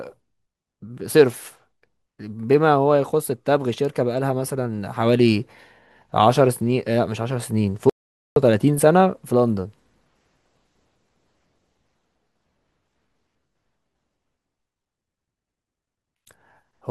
بصرف بما هو يخص التبغ شركة بقالها مثلا حوالي عشر سنين آه، لا مش عشر سنين فوق 35 سنة في لندن